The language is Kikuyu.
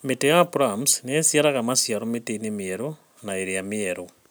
Mĩtĩ ya plums nĩ ĩciaraga maciaro mĩtĩ-inĩ mĩerũ na ĩrĩa mĩerũ